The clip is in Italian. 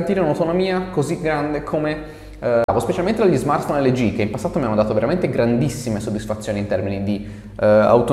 un'autonomia così grande come eh, specialmente dagli smartphone LG che in passato mi hanno dato veramente grandissime soddisfazioni in termini di eh, autonomia,